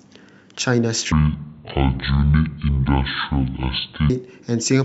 China Street Aljunied Industrial Estate and Singapore